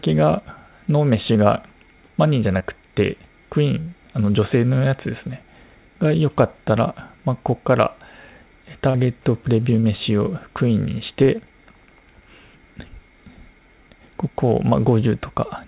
が、ーメッシュが、マニーじゃなくて、クイーン、あの女性のやつですね。が良かったら、まあ、ここからターゲットプレビューメッシュをクイーンにして、ここをまあ50とか